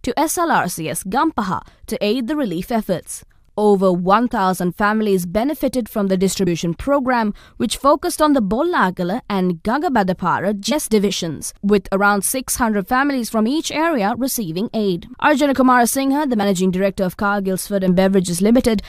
to SLRCS Gampaha to aid the relief efforts. Over 1,000 families benefited from the distribution program, which focused on the Bollagala and Gagabadapara GS divisions, with around 600 families from each area receiving aid. Arjuna Kumara Singha, the managing director of Cargill's Food and Beverages Limited,